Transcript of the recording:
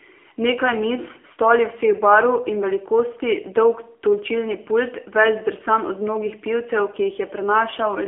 Nekaj miz, stoli vseh barv in velikosti, dolg točilni pult, ves zdrsan od mnogih pivcev, ki jih je prenašal